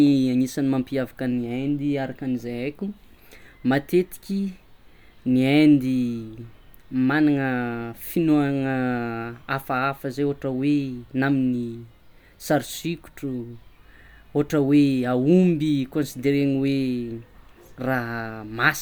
agnisan'ny mampiavaka ny Indy arakan'izay aiko matetiky ny Indy magnana finoagna hafahafa zay ohatra hoe na amin'ny sary sikotro ohatra aomby kaonsidereny hoe raha masiny